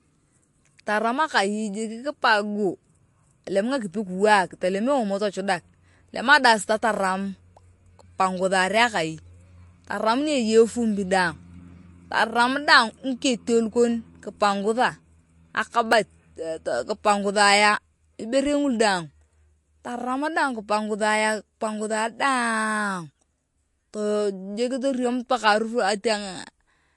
taram akai jik kipagu tolengakipi kiwaak tolem eomo tuchadak tolem adasta toram kipangutha rae akai taram ni eyei efumbi daang taram daang ngiketio lukon kipangatha akabati kipangathae ngiberei ngulu daan taram daang kipanguthae daang tuojik torem mpaka harufu etiang.